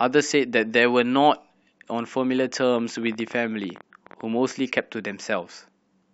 others said that they were not on familiar terms with the family who mostly kept to themselves